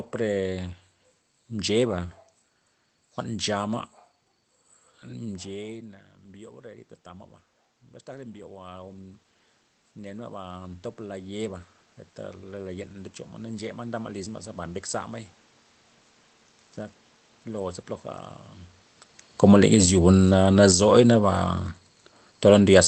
ndop re mxeba' jwa'n nchama', mxey'na mbyob re zita ta ma'ba taga mbyoba ne ma' ndop re la yeba, reta re la yen ndechu ma' nchema' ndama' lisma'za ba mbekza ma'yza, za loba ploja komo ley izyoba na- nazuy na'ba ndo lo na yasbe'i